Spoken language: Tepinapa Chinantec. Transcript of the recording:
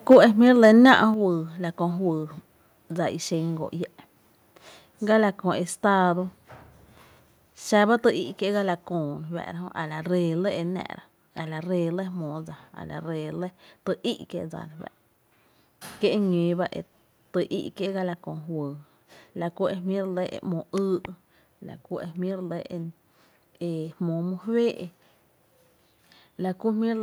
ku e jmí’ re lɇ ‘náá’ juyy la köö juyy dsa i xen goiä’ ga la köö estado xa ba tý i’ kiee’ ga la köö re fáá’ra jö, a la ree e lɇ e náá’ra, a la ree lɇ e jmóo dsa a la re e lɇ tý í’ kiéé’ dsa re fáá’ra, ki e ñóo ba tý ‘i’ kie’ ga la köö juyy, la kú e jmí’ re lɇ e ‘mo ýý’, la ku e jmí’ re lɇ e jmóo my fee’, la ku jmí’ re